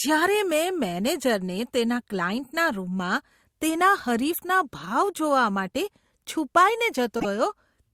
જ્યારે મેં મેનેજરને તેના ક્લાયન્ટના રૂમમાં તેના હરીફના ભાવ જોવા માટે છુપાઈને જતો જોયો